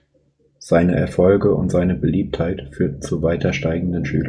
Seine Erfolge und seine Beliebtheit führten zu weiter steigenden